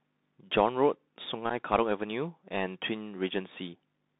John Road Sungei Kadut Avenue and Twin Regency